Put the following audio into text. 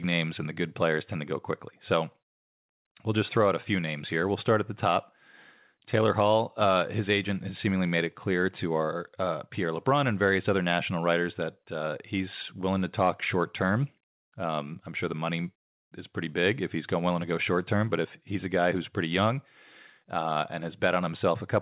names and the good players tend to go quickly. So we'll just throw out a few names here. We'll start at the top. Taylor Hall, uh, his agent has seemingly made it clear to our uh, Pierre LeBrun and various other national writers that uh, he's willing to talk short term. Um, I'm sure the money is pretty big if he's going willing to go short term, but if he's a guy who's pretty young uh, and has bet on himself a couple